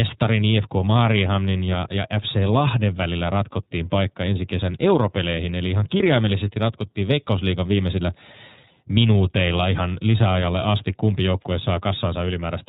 mestarin IFK Maarihamnin ja, ja FC Lahden välillä ratkottiin paikka ensi kesän europeleihin. Eli ihan kirjaimellisesti ratkottiin Veikkausliigan viimeisillä minuuteilla ihan lisäajalle asti, kumpi joukkue saa kassaansa ylimääräistä